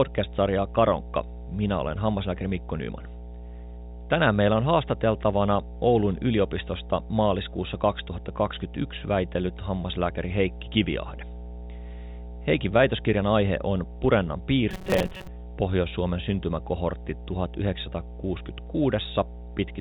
podcast-sarjaa Karonkka. Minä olen hammaslääkäri Mikko Nyman. Tänään meillä on haastateltavana Oulun yliopistosta maaliskuussa 2021 väitellyt hammaslääkäri Heikki Kiviahde. Heikin väitöskirjan aihe on Purennan piirteet, Pohjois-Suomen syntymäkohortti 1966